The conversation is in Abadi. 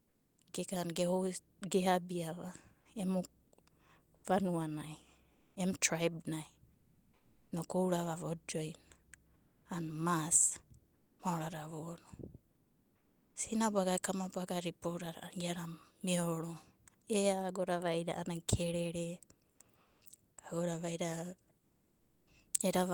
Gega geabiava emu vanuanai, emu traibnai inoku ourava vo join a'ana mas maorada vono. Sinabagada kamabagada iboudada a'ana iada meoro. Ea agoda vaida a'ana kerere ko agoda vaida eda